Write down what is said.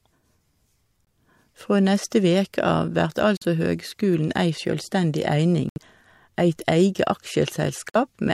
Frå neste veke av vert altså høgskulen ei sjølvstendig eining, eit eige aksjeselskap